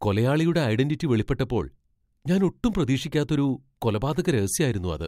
കൊലയാളിയുടെ identity വെളിപ്പെട്ടപ്പോൾ ഞാൻ ഒട്ടും പ്രതീക്ഷിക്കാത്തൊരു കൊലപാതക രഹസ്യായിരുന്നു അത്.